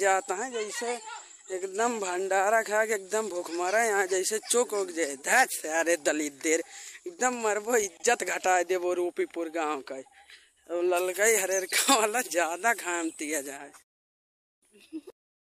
जाता है जैसे एकदम भंडारा खा के एकदम भूखमरा यहाँ जैसे चौक उग जाए धैच से अरे दलित देर एकदम मरबो इज्जत घटा वो रूपीपुर गाँव का ललकई हरे वाला ज़्यादा घामती दिया जाए